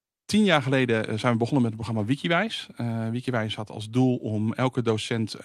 tien jaar geleden eh, zijn we begonnen met het programma Wikiwijs. Uh, Wikiwijs had als doel om elke docent